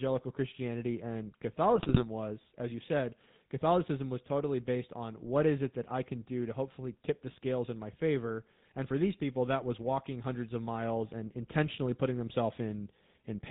evangelical christianity and catholicism was as you said catholicism was totally based on what is it that i can do to hopefully tip the scales in my favor and for these people that was walking hundreds of miles and intentionally putting themselves in in